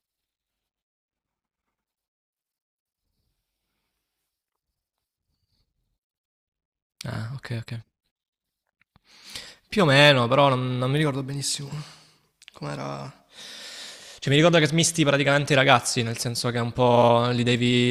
Ah, ok, ok. Più o meno, però non, non mi ricordo benissimo com'era. Cioè, mi ricordo che smisti praticamente i ragazzi, nel senso che un po' li devi